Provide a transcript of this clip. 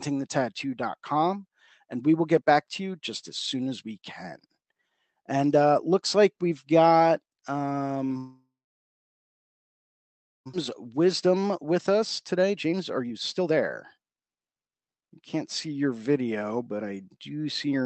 reinventingthetattoo.com and we will get back to you just as soon as we can. And uh, looks like we've got um, Wisdom with us today. James, are you still there? I can't see your video, but I do see your